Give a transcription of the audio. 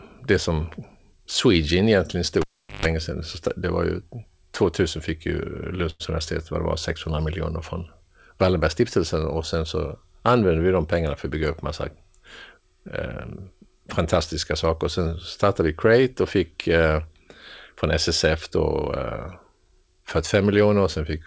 det som Swegin egentligen stod länge sedan. Så det var ju, 2000 fick ju Lunds universitet vad det var, 600 miljoner från Wallenbergstiftelsen och sen så använde vi de pengarna för att bygga upp massa eh, fantastiska saker. Sen startade vi Create och fick eh, från SSF då eh, 45 miljoner, sen fick